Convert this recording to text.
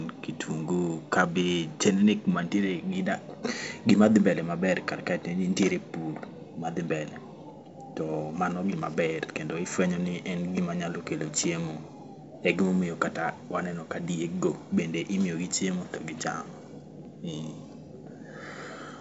kitungu, cabbage chal ni gima dhi mbele maber karkae en ni nitiere pur madhi mbele to mano gima ber kendo ifwenyo ni en gima nyalo kelo chiemo e gimomiyo kata waneno ka diego bende imiyigi chiemo to gicham eh.